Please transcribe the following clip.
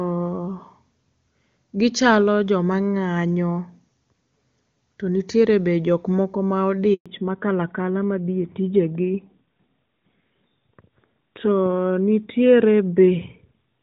gi chalo jo ma nganyo to nitiere be jok moko ma odich ma kalo akalao ma dhi e tije gi. To nitiere be